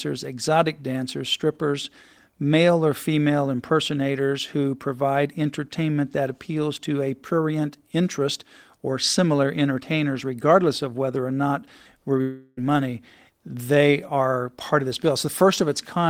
exotic dancers, strippers, male or female impersonators who provide entertainment that appeals to a prurient interest or similar entertainers, regardless of whether or not we're money they are part of this bill. It's the first of its kind.